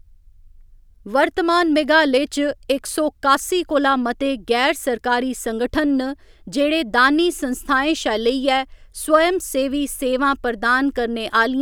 वर्तमान मेघालय च इक सौ कास्सी कोला मते गैर सरकारी संगठन न जेह्‌‌ड़े दानी संस्थाएं शा लेइयै स्वयंसेवी सेवां प्रदान करने आह्‌‌‌लियां